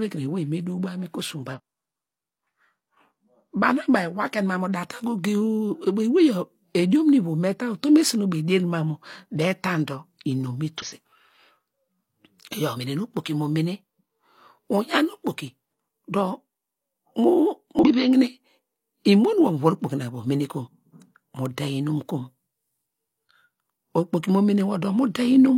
ekevre ewey me duw baw mu ukosum baw, banu baw ewake ma mu da ta gogeyo ewey ediom mu ivom me ta utom esinu eders ma mu baw eta dor inum mi kirese, oyor umene nu okpoki mo mene uyan nu wor mu vun okpoki na mu va mene kom, mu deyi inum kom okpoki mo mene wor dor mu deyi inum